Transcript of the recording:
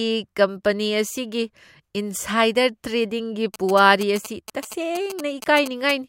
Company ꯑꯁꯤꯒꯤ insider ꯇ꯭ꯔꯦꯗꯤꯡꯒꯤ ꯄꯨꯋꯥꯔꯤ ꯑꯁꯤ ꯇꯁꯦꯡꯅ ꯏꯀꯥꯏꯅꯤꯡꯉꯥꯏꯅꯤ꯫